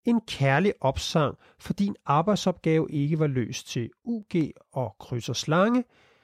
en kærlig opsang, fordi en arbejdsopgave ikke var løst til UG og kryds og slange